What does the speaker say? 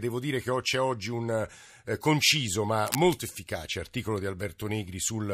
devo dire che c'è oggi un eh, conciso ma molto efficace articolo di Alberto Negri sul